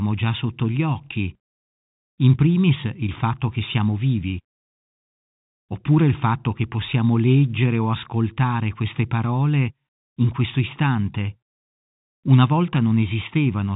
già sotto gli occhi. In primis il fatto che siamo vivi, oppure il fatto che possiamo leggere o ascoltare queste parole in questo istante. Una volta non esistevano